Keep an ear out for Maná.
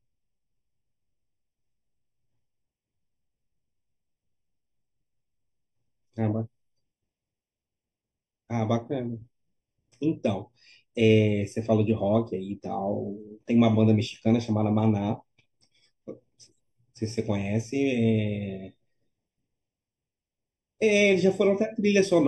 Ah, ba- ah, bacana. Então, é, você falou de rock aí e tal. Tem uma banda mexicana chamada Maná. Não sei se você conhece. é, É, eles já foram até trilha